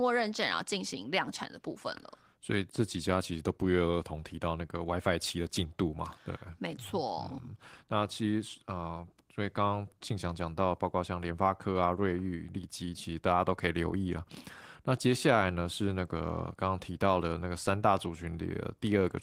过认证，然后进行量产的部分了。所以这几家其实都不约而同提到那个 WiFi 七的进度嘛，对，没错。那其实啊，所以刚刚庆祥讲到，包括像联发科啊、瑞昱、利基，其实大家都可以留意了。那接下来呢，是那个刚刚提到的那个三大族群里的第二个